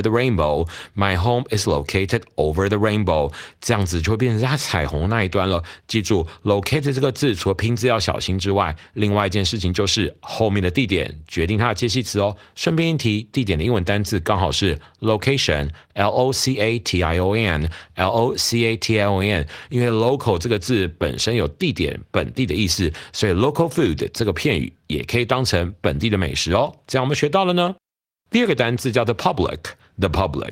the。Rainbow, my home is located over the rainbow。这样子就会变成它彩虹那一端了。记住，located 这个字，除了拼字要小心之外，另外一件事情就是后面的地点决定它的接系词哦。顺便一提，地点的英文单字刚好是 location，l o c a t i o n，l o c a t i o n。因为 local 这个字本身有地点、本地的意思，所以 local food 这个片语也可以当成本地的美食哦。这样我们学到了呢。第二个单字叫做 public。The public，